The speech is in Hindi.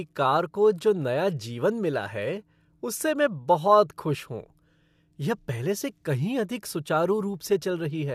कार को जो नया जीवन मिला है उससे मैं बहुत खुश हूँ, यह पहले से कहीं अधिक सुचारू रूप से चल रही है!